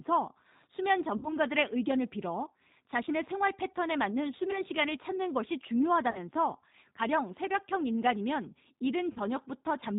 수면 전문가들의 의견을 빌어 자신의 생활 패턴에 맞는 수면 시간을 찾는 것이 중요하다면서 가령 새벽형 인간이면 이른 저녁부터